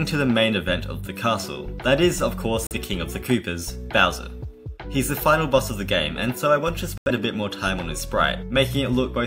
to the main event of the castle. That is, of course, the King of the Koopas, Bowser. He's the final boss of the game, and so I want to spend a bit more time on his sprite, making it look both